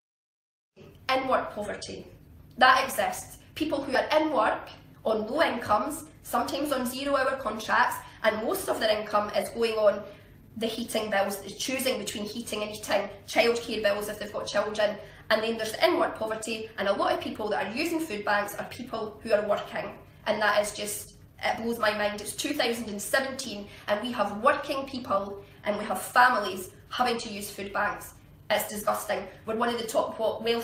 in work poverty. That exists. People who are in work on low incomes, sometimes on zero hour contracts, and most of their income is going on the heating bills, choosing between heating and eating, childcare bills if they've got children, and then there's the in-work poverty, and a lot of people that are using food banks are people who are working, and that is just, it blows my mind. It's 2017, and we have working people and we have families having to use food banks. It's disgusting. We're one of the top wealthiest